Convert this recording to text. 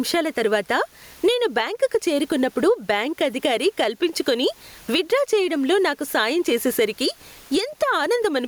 నిమిషాల తర్వాత నేను బ్యాంకుకు చేరుకున్నప్పుడు బ్యాంకు అధికారి కల్పించుకొని విత్డ్రా చేయడంలో నాకు సాయం చేసేసరికి ఎంత